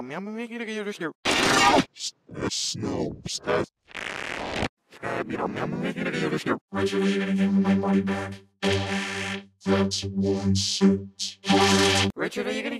Richard, are you gonna give me my money back? That's one cent. Richard, are you gonna